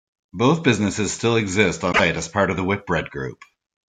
Both businesses still exist on site as part of the Whitbread group.